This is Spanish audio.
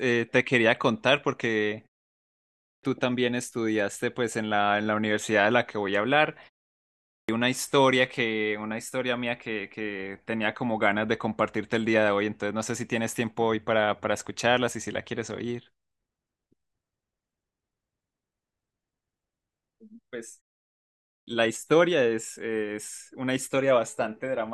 eh, te quería contar porque tú también estudiaste pues en la, en la universidad de la que voy a hablar una historia que, una historia mía que, que tenía como ganas de compartirte el día de hoy, entonces no sé si tienes tiempo hoy para, para escucharla, si, si la quieres oír. pues la historia es, es, una historia bastante